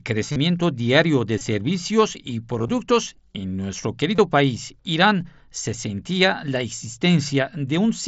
crecimiento diario de servicios y productos en nuestro querido país, Irán, se sentía la existencia de un